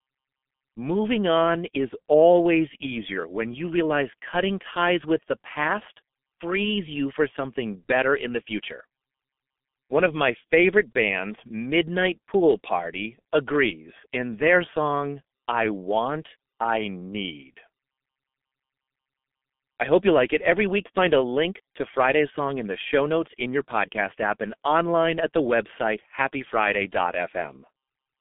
Moving on is always easier when you realize cutting ties with the past frees you for something better in the future. One of my favorite bands, Midnight Pool Party, agrees in their song, I Want, I Need. I hope you like it. Every week, find a link to Friday's song in the show notes in your podcast app and online at the website happyfriday.fm.